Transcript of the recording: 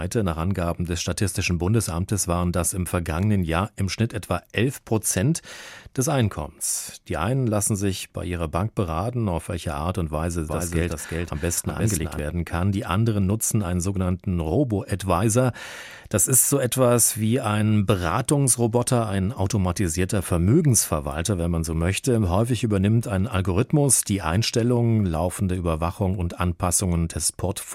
Seite. Nach Angaben des Statistischen Bundesamtes waren das im vergangenen Jahr im Schnitt etwa 11 Prozent des Einkommens. Die einen lassen sich bei ihrer Bank beraten, auf welche Art und Weise das Geld am besten angelegt werden kann. Die anderen nutzen einen sogenannten Robo-Advisor. Das ist so etwas wie ein Beratungsroboter, ein automatisierter Vermögensverwalter, wenn man so möchte. Häufig übernimmt ein Algorithmus die Einstellungen, laufende Überwachung und und Anpassungen des